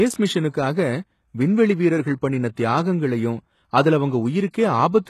மிஷனுக்காக விண்வெளி வீரர்கள் பண்ணின தியாகங்களையும், அதுல அவங்க உயிருக்கே ஆபத்து